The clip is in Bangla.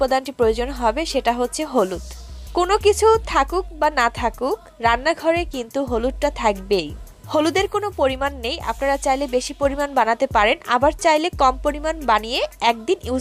উপাদানটি প্রয়োজন হবে সেটা হচ্ছে হলুদ কোনো কিছু থাকুক বা না থাকুক রান্নাঘরে কিন্তু হলুদটা থাকবেই হলুদের কোনো পরিমাণ নেই আপনারা চাইলে বেশি পরিমাণ বানাতে পারেন আবার চাইলে কম পরিমাণ বানিয়ে একদিন ইউজ